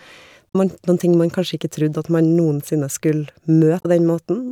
man noen ting man kanskje ikke trodde, at man noen sinne skulle møte på den måten.